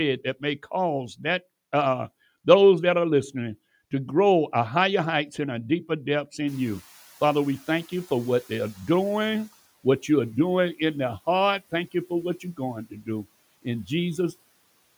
said that may cause that uh, those that are listening to grow a higher heights and a deeper depths in you. Father, we thank you for what they're doing, what you are doing in their heart. Thank you for what you're going to do. In Jesus'